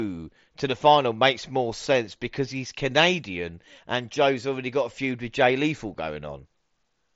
to the final makes more sense because he's Canadian and Joe's already got a feud with Jay Lethal going on.